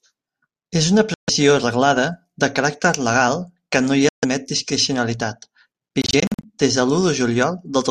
És una previsió reglada de caràcter legal que no hi admet discrecionalitat, vigent des de l'u de juliol de